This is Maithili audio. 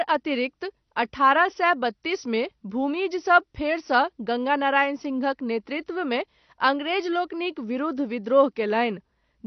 अतिरिक्त, अठारह सए बत्तीसमे, भूमिज सब, फेरसँ गङ्गा नारायण सिंहक नेतृत्वमे, अङ्ग्रेजलोकनिक विरूद्ध विद्रोह कयलनि,